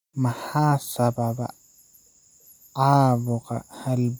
Maxaa sababa caabuqa halbowlaha celiacga?